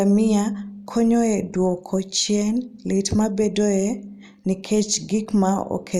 ngamia konyo e duoko chien lit mabedoe nikech gik ma oketho